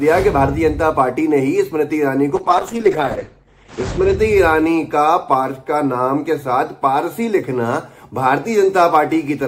दिया कि भारतीय जनता पार्टी ने ही स्मृति ईरानी को पारसी लिखा है स्मृति ईरानी का पार्क का नाम के साथ पारसी लिखना भारतीय जनता पार्टी की